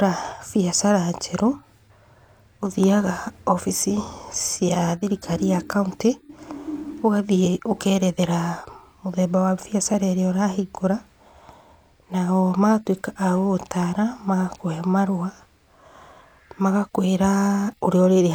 biacara njerũ, ũthiaga obici cia thirikari ya kauntĩ, ũgathiĩ ũkerethera mũthemba wa biacara ĩrĩa ũrahingũra nao magatwĩka a gũgũtara magakũhe marũa, magakwĩra ũrĩa ũrĩrĩhaga